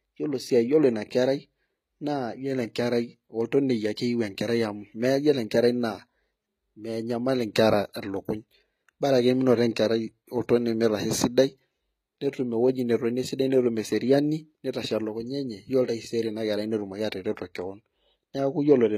.yiolo sii ine kerai naa oltonieki ake etii amu menyamal nkera lukuny ,borake menoto enkerai eeji netonie netum eseriani nitashe elukunya enye yioli taisere netumoki ina kerai atareto keon .neeku yiolo